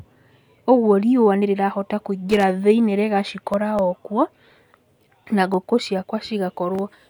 ũguo riũa nĩrĩrahota kũingĩra thĩinĩ rĩgacikora o kuo, na ngũkũ ciakwa cigakorwo